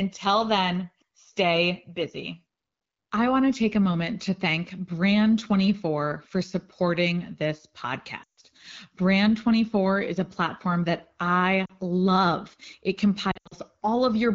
until then, stay busy. I want to take a moment to thank Brand24 for supporting this podcast. Brand24 is a platform that I love. It compiles all of your